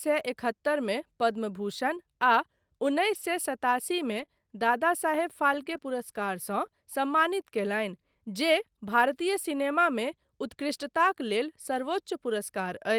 सए एकहत्तरमे पद्मभूषण आ उन्नैस सए सतासीमे दादासाहेब फाल्के पुरस्कारसँ सम्मानित कयलनि जे भारतीय सिनेमामे उत्कृष्टताक लेल सर्वोच्च पुरस्कार